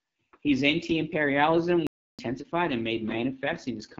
His anti-imperialism intensified and made manifest in his